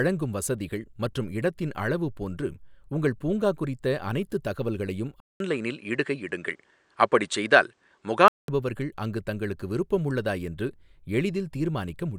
வழங்கும் வசதிகள் மற்றும் இடத்தின் அளவு போன்று உங்கள் பூங்கா குறித்த அனைத்துத் தகவல்களையும் ஆன்லைனில் இடுகை இடுங்கள், அப்படிச் செய்தால் முகாமிடுபவர்கள் அங்கு தங்களுக்கு விருப்பம் உள்ளதா என்று எளிதில் தீர்மானிக்க